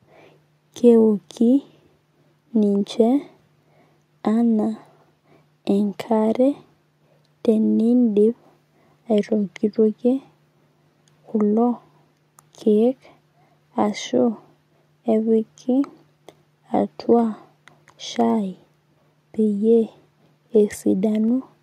keoki ninche naa enkare tenidip aitokitokie kulo keek ashu epiki atua shai peyie esidanu